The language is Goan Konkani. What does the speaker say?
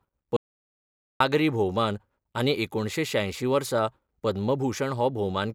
नागरी भोवमान, आनी एकुणशें शांयशीं वर्सा पद्मभूषण हो भोवमान